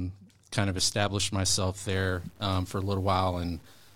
kind of established myself there um, for a little while, and